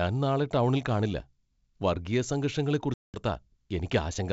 ഞാൻ നാളെ ടൗണിൽ കാണില്ല, വർഗീയ സംഘർഷങ്ങളെക്കുറിച്ച് ഓർത്താ എനിക്ക് ആശങ്ക.